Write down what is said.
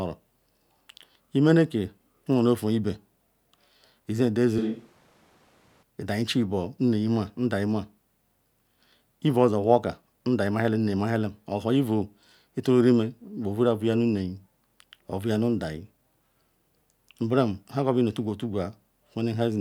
imeke monunsoibe iji edeziri idayi chibua nneyi ma ndayima ivu owhorwhor oka nneyi mahialo ndayi mahialam oki izi cururime bevya vuyanu nneyi nobu vuyanu ndayi nbram nhe ka inotagwa otugwaa lune nhudi